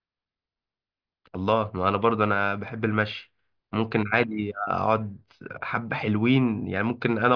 الله ما انا برضه انا بحب المشي ممكن عادي اقعد حبة حلوين يعني ممكن انا